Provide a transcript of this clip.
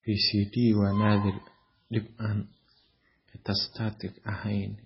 PCD waa naadir, dhib aan metastatic ahayn